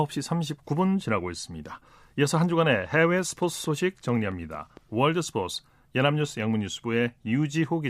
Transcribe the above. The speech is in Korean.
9시 39분 지나고 있습니다. 이어서 한 주간의 해외 스포츠 소식 정리합니다. 월드 스포츠 연합뉴스 영문뉴스부의 유지호